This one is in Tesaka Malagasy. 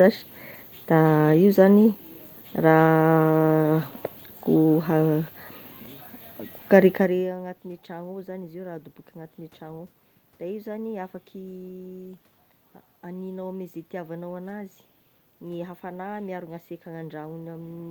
zashy, da io zagny raha oha- karekare agnatigne tragno io zagny izy io, raha adoboky agnatigne tragno io, de io zany afaky haninao ame ze itiavanao anazy, gne afagnany miaro gn'aseka agny andragno ny